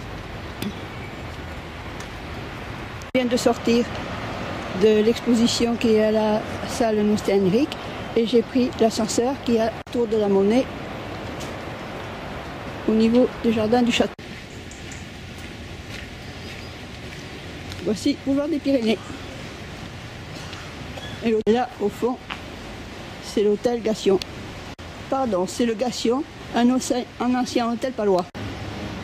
Je viens de sortir de l'exposition qui est à la salle Henrique. et j'ai pris l'ascenseur qui est autour de la Monnaie au niveau du jardin du château. Voici pouvoir des Pyrénées. Et là, au fond, c'est l'hôtel Gation dans c'est le Gation, un, ancien hôtel palois.